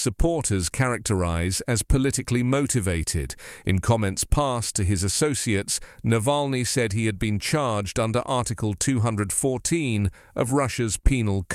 supporters characterize as politically motivated. In comments passed to his associates, Navalny said he had been charged under Article 214 of Russia's Penal